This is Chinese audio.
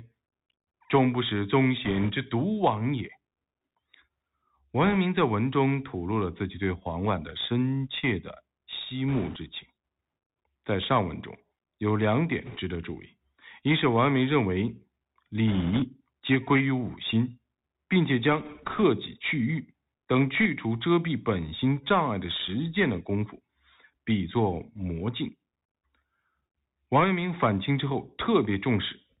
终不使宗贤之独往也。王阳明在文中吐露了自己对黄婉的深切的惜慕之情。在上文中，有两点值得注意：一是王阳明认为礼皆归于五心，并且将克己去欲等去除遮蔽本心障碍的实践的功夫。比作魔镜。王阳明返清之后，特别重视